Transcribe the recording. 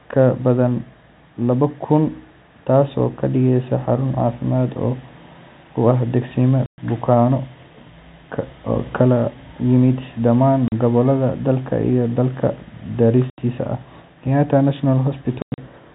ka badan laba kun, taasoo ka dhigaysa xarun caafimaad oo u adeegsata bukaanno ka kala yimid dhammaan gobollada dalka iyo dalalka dariska ah. Kenyatta National Hospital